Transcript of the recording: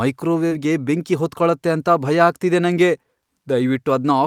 ಮೈಕ್ರೋವೇವ್ಗೆ ಬೆಂಕಿ ಹೊತ್ಕೊಳತ್ತೆ ಅಂತ ಭಯ ಆಗ್ತಿದೆ ನಂಗೆ. ದಯ್ವಿಟ್ಟು ಅದ್ನ